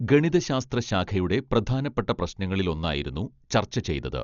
ഗണിതശാസ്ത്ര ശാഖയുടെ പ്രധാനപ്പെട്ട പ്രശ്നങ്ങളിൽ ഒന്നായിരുന്നു ചർച്ച ചെയ്തത്